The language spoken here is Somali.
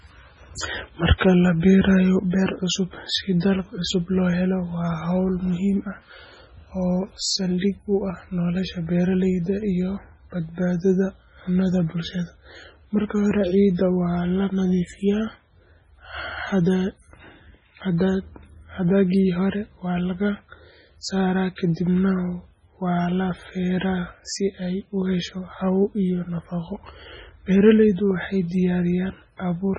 Marka la beeraayo beer cusub si dalag cusub loo helo waa hawl muhiim ah oo saldhig u ah nolosha beeraleyda iyo badbaadada cunnada bulshada. Marka hore ciidda waa la nadiifiyaa, hadhaagii hore waa laga saaraa kadibna waa la feeraa si ay u hesho hawo iyo nafaqo. Beeraleydu waxay diyaariyaan abuur